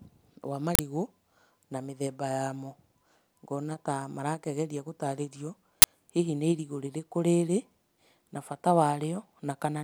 wa marigũ na mĩthemba yamo, ngona ta marakĩgeria gũtarĩrio hihi nĩ irigũ rĩrĩkũ rĩrĩ na bata warĩo na kana